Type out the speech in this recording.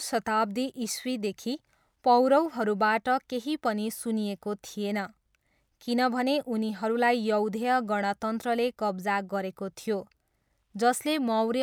शताब्दी इस्वीदेखि पौरवहरूबाट केही पनि सुनिएको थिएन, किनभने उनीहरूलाई यौधेय गणतन्त्रले कब्जा गरेको थियो, जसले